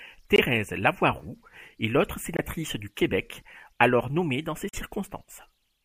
Thérèse Lavoie-Roux est l'autre sénatrice du Québec alors nommée dans ces circonstances.